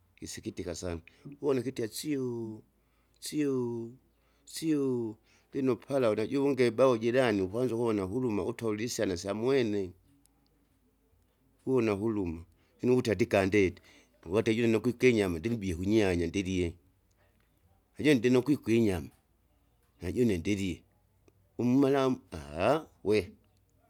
kisikitika sana, uwona kitie asyoo syoo syoo lino pala iunajunge baa ujirani ukwana ukuvona huruma utoli isyana syamwene, una huruma, lino ukutya dika ndeti, povati julune kwika inyama ndimbie kunyanya ndilie. Najune ndinokwikwi inyama, najune ndilie, ummalamu wee!.